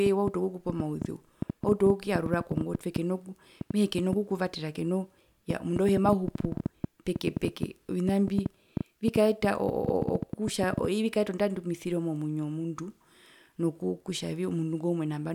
nambano wautu okukuyarura kongotwe kena kuu mehe kena kukuvtera kena oo omundu auhe mahupu peke peke ovinambi vikaeta kutja vikaeta ondatumisire momwyino womundu noku kutjavii nambano